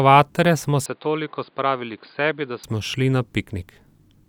kvatre smo se toliko spravili k sebi, da smo šli na piknik.